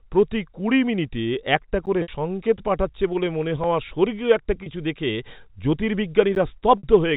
প্রতি কুড়ি মিনিটে একটা করে সঙ্কেত পাঠাচ্ছে বলে মনে হওয়া স্বর্গীয় একটা কিছু দেখে জ্যোতির্বিজ্ঞানীরা স্তব্ধ হয়ে